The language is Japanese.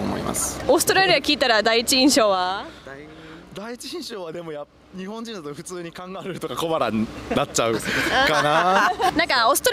思いますオーストラリア聞いたら第一印象は第一印象はでもや日本人だと普通にカンガルーとか小腹になっちゃうかな なんかオーストラ